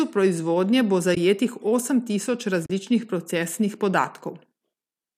proizvodnje bo zajetih osem tisoč različnih procesnih podatkov.